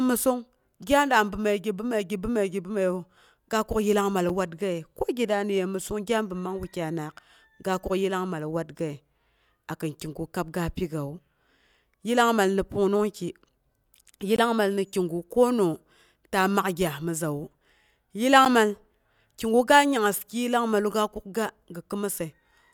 məsson gya da bəoməi, gi bəomai ga kuk yillangmal watgaya ko gi da an'ye məssong gya bəom man wukyai naak ga kuk yillangmal watgaye akai kigu ga pigawu. Yillangmal ni kigu konooh ta mak gyaas mi zawu, yillangma kigu ga yangngas pi yillangmallu ga kuk ga gi kɨmassə,